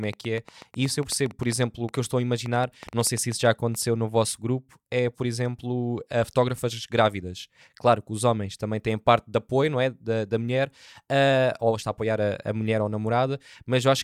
é que é, e isso eu percebo, por exemplo, o que eu estou a imaginar, não sei se isso já aconteceu no vosso grupo, é, por exemplo, a fotógrafas grávidas. Claro que os homens também têm parte de apoio, não é, da, da mulher, a ah, ou está a apoiar a, a mulher ou a namorada, mas eu acho